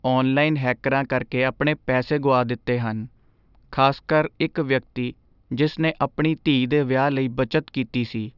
online ਹੈਕਰਾਂ ਕਰਕੇ ਆਪਣੇ ਪੈਸੇ ਗੁਆ ਦਿੱਤੇ ਹਨ, ਖ਼ਾਸਕਰ ਇੱਕ ਵਿਅਕਤੀ ਜਿਸ ਨੇ ਆਪਣੀ ਧੀ ਦੇ ਵਿਆਹ ਲਈ ਬੱਚਤ ਕੀਤੀ ਸੀ